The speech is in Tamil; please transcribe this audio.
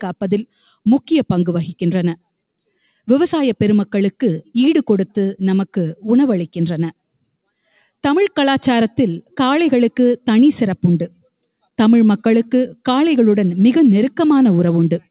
காப்பதில் முக்கிய பங்கு வகிக்கின்றன விவசாய பெருமக்களுக்கு ஈடு கொடுத்து நமக்கு உணவளிக்கின்றன தமிழ் கலாச்சாரத்தில் காளைகளுக்கு தனி சிறப்புண்டு தமிழ் மக்களுக்கு காளைகளுடன் மிக நெருக்கமான உறவுண்டு